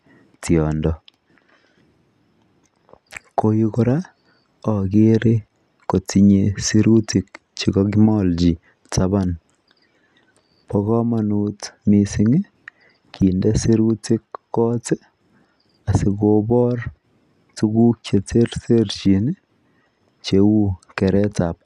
tiondo. Ko yu kora akere kotinye sirutik che kakimalchi tapan. Pa kamanut missing' kinde sirutik kot asikopar tuguk che terterchin cheu keretap